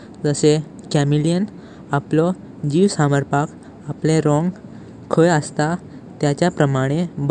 जसें chameleon आपलो गेव संपर्क अपले रंग खाय असता त्याचें परमानें